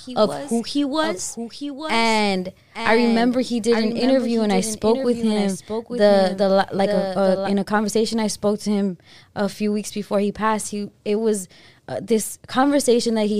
he was of who he was, and I remember he did an interview and I spoke with him the the like a, a, in a conversation I spoke to him a few weeks before he passed. He it was uh, this conversation that he